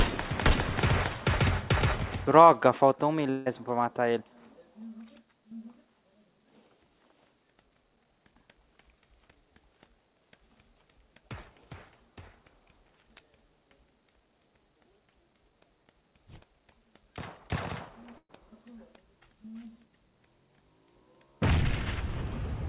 Droga, faltou um milésimo pra matar ele.